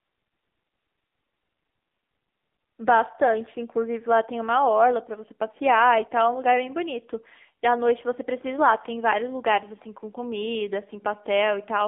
Bastante, inclusive lá tem uma orla pra você passear e tal, é um lugar bem bonito. E à noite você precisa ir lá, tem vários lugares assim com comida, assim pastel e tal,